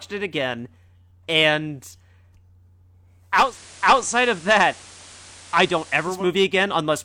it again and outside of that, I don't ever want to watch this movie again unless